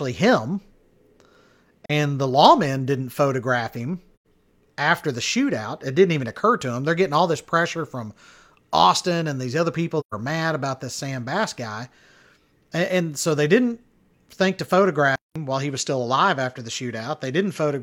him and the lawmen didn't photograph him after the shootout. It didn't even occur to them. They're getting all this pressure from Austin and these other people are mad about this Sam Bass guy. And, and, so they didn't think to photograph him while he was still alive after the shootout. They didn't photograph